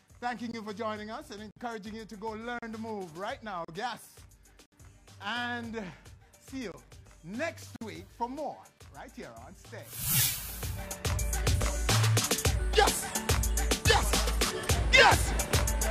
thanking you for joining us and encouraging you to go learn the move right now. Yes. And see you next week for more right here on stage. Yes! Yes! Yes!